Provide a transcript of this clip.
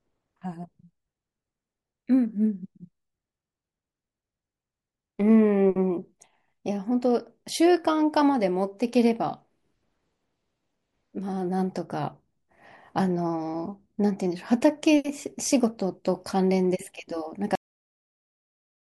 いうんうん。うん。いや、本当習慣化まで持ってければ、まあ、なんとか。あの、なんて言うんでしょう、畑し仕事と関連ですけど、なんか